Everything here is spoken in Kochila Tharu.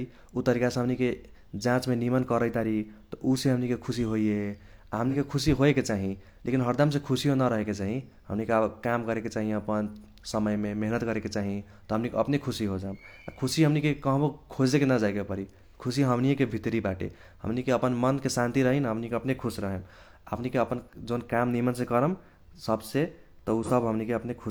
उ तरिकासे हमनीके जाचमे निमन करैतारी त उसे हमनीके खुसी होइये । आ हमनीके खुसी होएके चाही लेकिन हरदमसे खुसियो न रहेके चाही, हमनीके आब काम करेके चाही अपन समयमे मिहीनेत करेके चाही त हमनीके अपने खुसी होजाम । आ खुसी हमनीके कहबो खोजेके न जाएके परि, खुसी हमनिये भित्री बाटे। हमनीके अपन मनके सन्ति रहि न हमनीके अपने खुस रहेम । हमनीके अपन जौन काम निमनसे करम सबसे त उसब हमनीके अपने